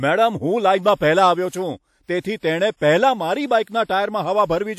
madam, હું લાઈનમાં પહેલા આવ્યો છું, તેથી તેણે પહેલા મારી બાઇકના ટાયરમાં હવા ભરવી